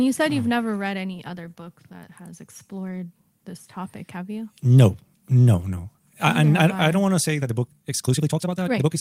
you said you've um, never read any other book that has explored this topic, have you? No, no, no. I, and I, I don't want to say that the book exclusively talks about that. Right. The book is